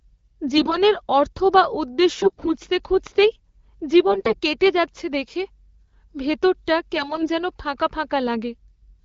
জীবনের অর্থ বা উদ্দেশ্য খুঁজতে খুঁজতেই জীবনটা কেটে যাচ্ছে দেখে ভেতরটা কেমন যেন ফাঁকা ফাঁকা লাগে।